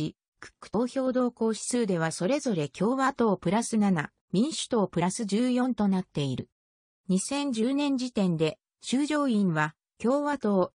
し、クック投票動向指数ではそれぞれ共和党プラス7、民主党プラス14となっている。2010年時点で、州上院は共和党、